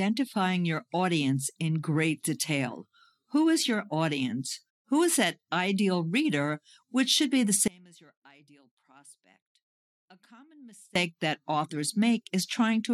identifying your audience in great detail. Who is your audience? Who is that ideal reader, which should be the same mistake that authors make is trying to